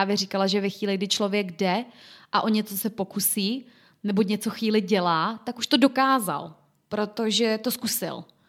právě říkala, že ve chvíli, kdy člověk jde a o něco se pokusí, nebo něco chvíli dělá, tak už to dokázal, protože to zkusil.